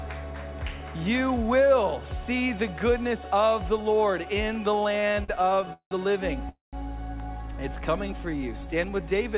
You will see the goodness of the Lord in the land of the living. It's coming for you. Stand with David,